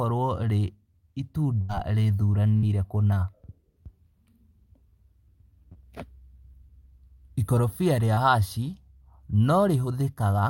rĩ itunda rĩthuranĩire kũna. Ikorobia rĩa haci, no rĩhũthikaga,